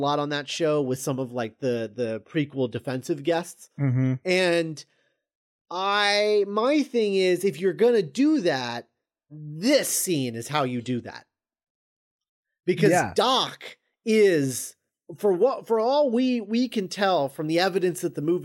lot on that show with some of like the the prequel defensive guests. Mm-hmm. And I my thing is if you're gonna do that, this scene is how you do that. Because yeah. Doc is for what for all we we can tell from the evidence that the movies